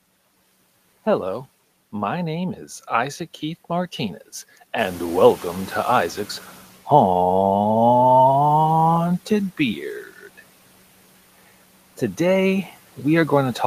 Hello, my name is Isaac Keith Martinez, and welcome to Isaac's Haunted Beard. Today, we are going to